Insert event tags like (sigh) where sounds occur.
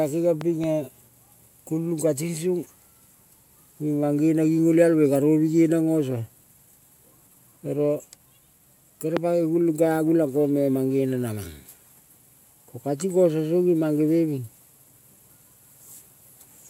kengiong pinge kulung kating song imangeneing. Olial moi ka ge neng ngo sua, oro kere pangoi kulung ka agulang kong me mang gene namang kati (unintelligible) ging mange veving